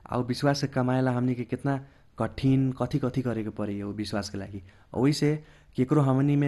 आ विश्वास कमएला हमनिके केतना कठिन कथी कथी करेके परैये उ विश्वासके लागि। ओइसे केक्रो हमनिमे